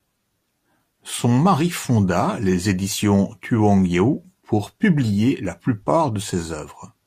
Son mari fonda les éditions Thương yêu pour publier la plupart de ses œuvres.